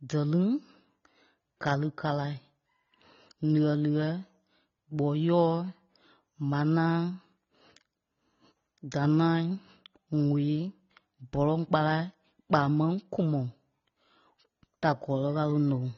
Dɛ́lɛŋ Gâli kalai Niɣɛ liɣɛi Gbɔɔyɔɔ̂i Manâai Danai ŋweei Bɔ̂rɔŋ kpálai kpaa máŋ Kùmɔŋ da Gɔ́lɛ ɣaloŋ loŋ